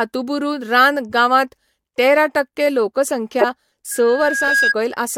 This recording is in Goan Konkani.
मेघहातुबुरु रान गांवांत तेरा टक्के लोकसंख्या स वर्सां सकयल आसा.